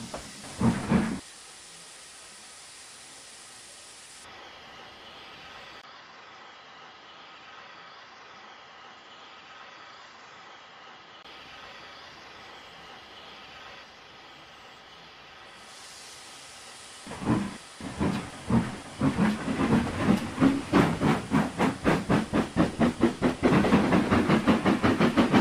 うん。